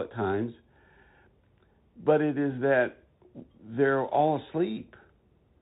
at times, but it is that they're all asleep.